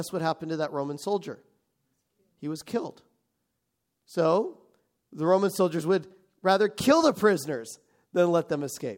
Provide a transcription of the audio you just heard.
guess what happened to that Roman soldier? He was killed. So the Roman soldiers would rather kill the prisoners than let them escape.